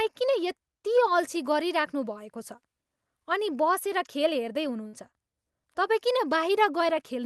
किन यति अल्छी गरिराख्नु भएको छ अनि बसेर खेल हेर्दै हुनुहुन्छ? तपाईँ किन बाहिर गएर